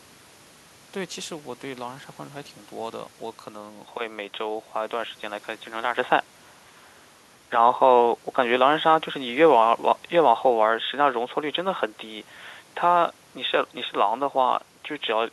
对，其实我对狼人杀关注还挺多的，我可能会每周花一段时间来看京城大师赛，然后我感觉狼人杀就是你越往往越往后玩儿，实际上容错率真的很低。他你是你是狼的话，就只要